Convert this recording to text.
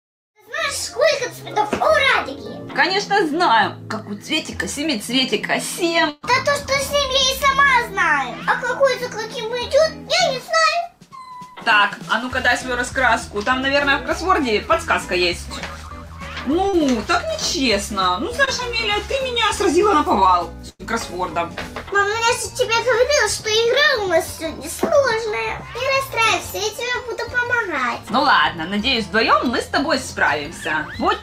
хоть ты знаешь, сколько цветов у радуги? Конечно, знаю, как у Цветика, семи цветика семь. Да то, что семь я и сама знаю. А какой за каким идет, я не знаю. Так, а ну-ка дай свою раскраску. Там, наверное, в кроссворде подсказка есть. Ну, так нечестно. Ну, знаешь, Амелия, ты меня сразила на повал своим кроссвордом. Мама, я же тебе говорила, что игра у нас сегодня сложная. Не расстраивайся, я тебя ну ладно, надеюсь, вдвоем мы с тобой справимся. Будь